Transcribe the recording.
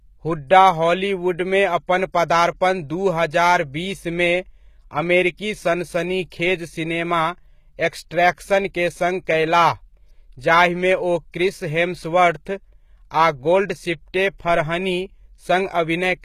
हुड्डा हॉलीवुडमे अपन पदार्पण दू हजार बीसमे, अमेरिकी सनसनीखेज सिनेमा एक्सट्रैक्शन के सङ्ग कयलाह, जाहिमे ओ क्रिस हेम्सवर्थ आ गोल्डशिफ्टे फरहनी सङ्ग अभिनय